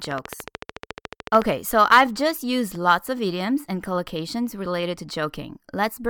jokes. Okay, so I've just used lots of idioms and collocations related to joking. Let's